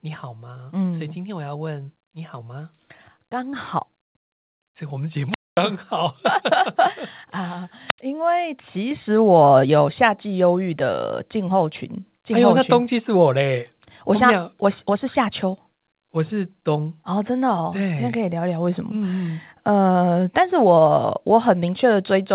你好吗？”所以今天我要问：“你好吗？”刚好。这我们节目刚好 啊，因为其实我有夏季忧郁的静候群，静候群。哎，那冬季是我嘞，我夏我我是夏秋，我是冬。哦，真的哦，今天可以聊聊为什么？呃，但是我我很明确的追踪